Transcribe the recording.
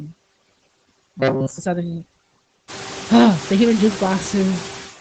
that was the southern the human jukeboxes